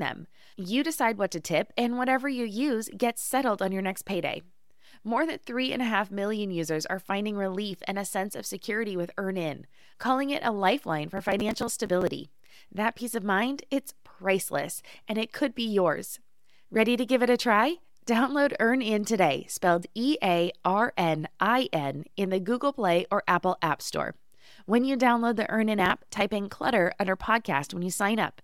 them. You decide what to tip, and whatever you use gets settled on your next payday. More than 3.5 million users are finding relief and a sense of security with EarnIn, calling it a lifeline for financial stability. That peace of mind, it's priceless, and it could be yours. Ready to give it a try? Download EarnIn today, spelled E A R N I N, in the Google Play or Apple App Store. When you download the EarnIn app, type in clutter under podcast when you sign up.